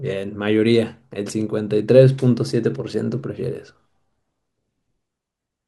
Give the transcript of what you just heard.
Bien, mayoría, el 53.7% prefiere eso.